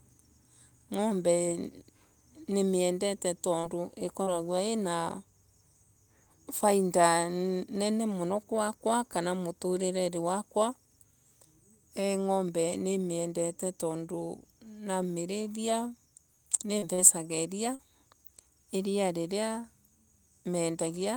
ngombe nimiendete tondu ikoragwa ina faida nene muno kwakwa kana muturireri wakwa eeh naombe nimiendete tondu namirithia niivesago iria. iria riria mendagia